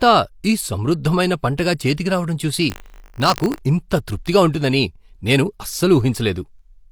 ఈ సమృద్ధమైన పంటగా చేతికి రావటం చూసి నాకు ఇంత తృప్తిగా ఉంటుందని నేను అస్సలు ఊహించలేదు.